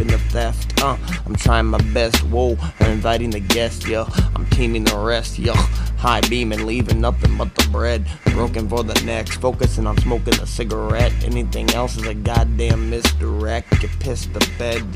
the theft. Uh, I'm trying my best. Whoa, I'm inviting the guests, yo. I'm teaming the rest, yo. High beaming, leaving nothing but the bread. Broken for the next, focusing on smoking a cigarette. Anything else is a goddamn misdirect. You pissed the bed,